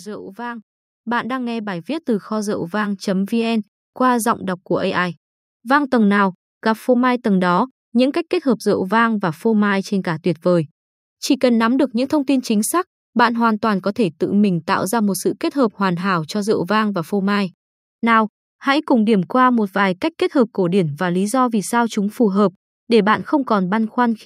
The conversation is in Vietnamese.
rượu vang. Bạn đang nghe bài viết từ kho rượu vang.vn qua giọng đọc của AI. Vang tầng nào, gặp phô mai tầng đó, những cách kết hợp rượu vang và phô mai trên cả tuyệt vời. Chỉ cần nắm được những thông tin chính xác, bạn hoàn toàn có thể tự mình tạo ra một sự kết hợp hoàn hảo cho rượu vang và phô mai. Nào, hãy cùng điểm qua một vài cách kết hợp cổ điển và lý do vì sao chúng phù hợp để bạn không còn băn khoăn khi